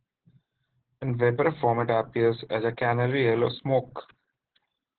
In vaporous form it appears as a canary yellow smoke.